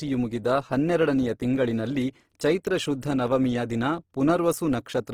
ಮುಗಿದ ಹನ್ನೆರಡನೆಯ ತಿಂಗಳಿನಲ್ಲಿ ಚೈತ್ರಶುದ್ಧ ನವಮಿಯ ದಿನ ಪುನರ್ವಸು